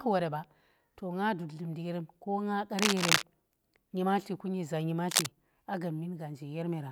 bu woda ba to nga dud dlumndi yerem ko nga qar yerem nyimatli ku nyeza nyimatli a gammin gaanje yer meera